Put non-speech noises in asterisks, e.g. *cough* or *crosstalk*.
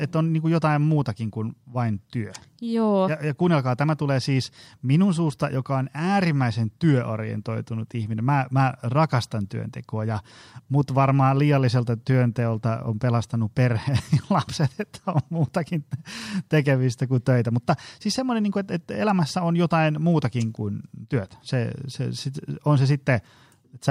et on niin jotain muutakin kuin vain työ. Joo. Ja, ja kuunnelkaa, tämä tulee siis minun suusta, joka on äärimmäisen työorientoitunut ihminen. Mä, mä rakastan työntekoa ja mut varmaan liialliselta työnteolta on pelastanut perheen *laughs* ja lapset, että on muutakin tekemistä kuin töitä. Mutta siis semmoinen, niin että, että elämässä on jotain muutakin kuin työt. Se, se, sit, on se sitten, että